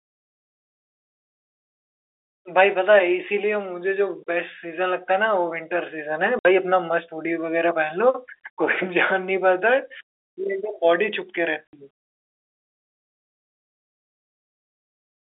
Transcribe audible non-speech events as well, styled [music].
भाई पता है इसीलिए मुझे जो बेस्ट सीजन लगता है ना वो विंटर सीजन है भाई अपना मस्त हुडी वगैरह पहन लो कोई [laughs] जान नहीं पाता है ये एकदम बॉडी छुपके रहती है